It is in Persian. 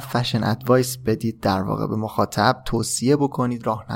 فشن ادوایس بدید در واقع به مخاطب توصیه بکنید راهنمایی